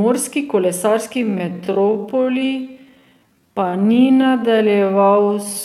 primorski kolesarski metropoli pa ni nadaljeval